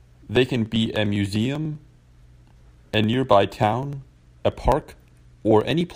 They can be a museum, a nearby town, a park, or any